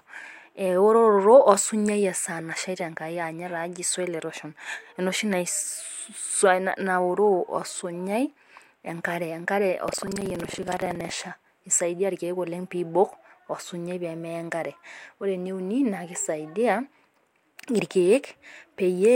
eorototo osunyai esaa nashaita Enkai aa taa ninye eji soil erosion, enooshi naoroo enkare osunyai nooshi kata enesha, eisaidia ilkeek oleng' pee eibok osunyaii pee meyaa enkare. Ore ene uni naa keisaidia ilkeek pee